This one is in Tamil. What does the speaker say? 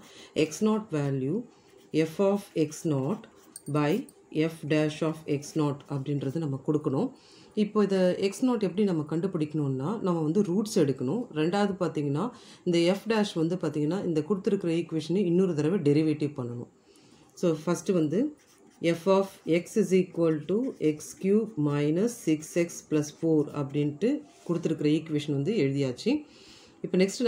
X naught value F of X naught by F dash of X naught அப்படின்றது நம்ம கொடுக்கணும் இப்போ இதை எக்ஸ் நாட் எப்படி நம்ம கண்டுபிடிக்கணும்னா நம்ம வந்து ரூட்ஸ் எடுக்கணும் ரெண்டாவது பார்த்திங்கன்னா இந்த எஃப் டேஷ் வந்து பார்த்திங்கன்னா இந்த கொடுத்துருக்கிற ஈக்குவேஷனை இன்னொரு தடவை டெரிவேட்டிவ் பண்ணணும் ஸோ ஃபஸ்ட்டு வந்து F of X is equal to X cube minus six X plus four அப்படின்ட்டு கொடுத்துருக்கிற ஈக்குவேஷன் வந்து எழுதியாச்சு இப்போ நெக்ஸ்ட்டு